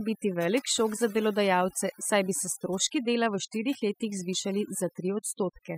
biti velik šok za delodajalce, saj bi se stroški dela v štirih letih zvišali za tri odstotke.